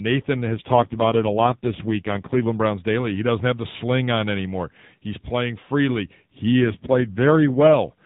Nathan has talked about it a lot this week on Cleveland Browns Daily. He doesn't have the sling on anymore. He's playing freely. He has played very well